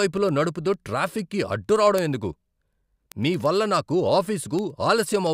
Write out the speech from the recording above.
వైపులో నడుపుతూ ట్రాఫిక్కి అడ్డు రావడం ఎందుకు? మీ వల్ల నాకు ఆఫీసుకు ఆలస్యం